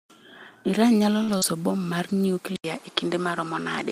Iran nyalo loso bom mar nyuklia e kinde maromo nade?